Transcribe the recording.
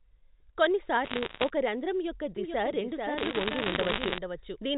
కొన్నిసార్లు, ఒక రంధ్రం యొక్క దిశ రెండుసార్లు వంగి ఉండవచ్చు,